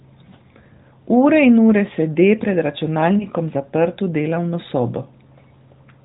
Ure in ure sede pred računalnikom zaprt v delovno sobo.